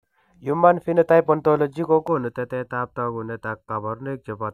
Human Phenotype Ontology kogonu tetet ab takunet ak kabarunaik chebo